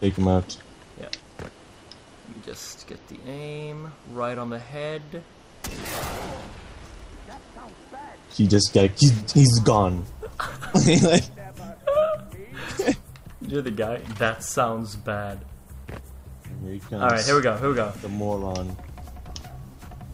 Take him out. Yeah. Let me just get the aim right on the head. He just got. He, he's gone. You're the guy. That sounds bad. Here he comes. Alright, here we go, here we go. The moron.